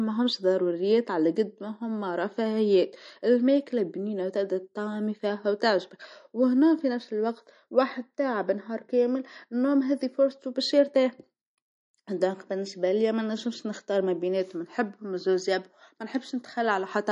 ماهمش ضروريات على قد ما هما رفاهيات، الماكله بنينه وزاده فيها وتعجبك، والنوم في نفس الوقت الواحد تاعب النهار كامل، النوم هذاك فرصتو باش يرتاح، إذن بالنسبه ليا ما نجمش نختار ما بيناتهم، نحبهم للزوزات، ما نحبش نتخلى على حتى